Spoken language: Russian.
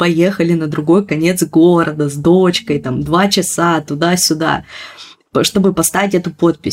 поехали на другой конец города с дочкой, там, два часа туда-сюда, чтобы поставить эту подпись.